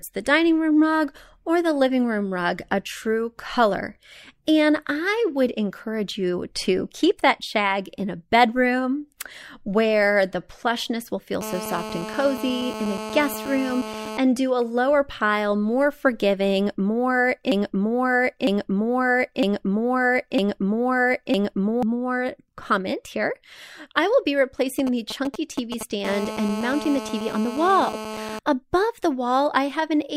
it's the dining room rug or the living room rug a true color. And I would encourage you to keep that shag in a bedroom where the plushness will feel so soft and cozy, in a guest room, and do a lower pile, more forgiving, more more comment here. I will be replacing the chunky TV stand and mounting the TV on the wall. Above the wall, I have an